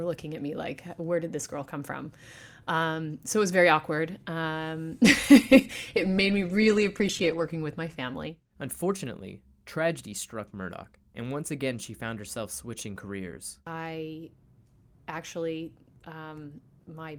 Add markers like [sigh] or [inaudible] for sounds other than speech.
looking at me like, where did this girl come from? Um, so it was very awkward. Um, [laughs] it made me really appreciate working with my family. Unfortunately, tragedy struck Murdoch, and once again she found herself switching careers. I actually, um, my